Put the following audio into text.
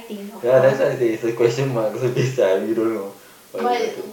ya that's why I say it's a question mark it's a you don't know what can